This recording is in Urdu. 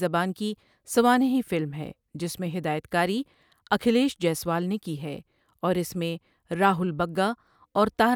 زبان کی سوانحی فلم ہے جس کی ہدایت کاری اکھلیش جیسوال نے کی ہے، اور اس میں راہول بگا اور تارا